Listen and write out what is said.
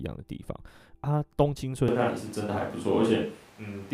一样的地方啊。东青村那里是真的还不错，而且，嗯，第